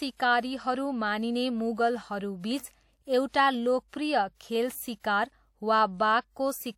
सिकारीहरू मानिने मुगलहरूबिच एउटा लोकप्रिय खेल सिकार वा बाघको